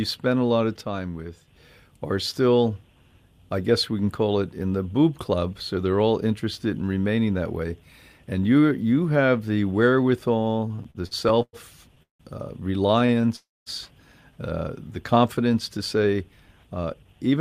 spend a lot of time with are still I guess we can call it in the boob club, so they're all interested in remaining that way. And you you have the wherewithal, the self uh, reliance, uh, the confidence to say, uh, even